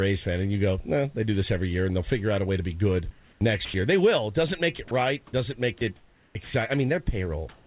Rays fan, and you go, eh, they do this every year, and they'll figure out a way to be good next year. They will. Doesn't make it right. Doesn't make it exciting. I mean, their payroll,